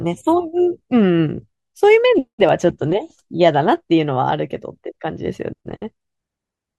ね、そういう、うん。そういう面ではちょっとね、嫌だなっていうのはあるけどって感じですよね。